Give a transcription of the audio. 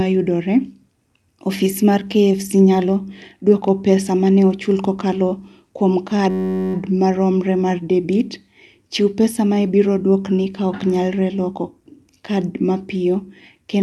yudoree office mar [cs KFC] nyalo duoko pesa mane ochul kokalo kuom card maromre mar debit chiw pesa ma ibiro oduokni ka ok nyalre loko card mapiyo kendo mana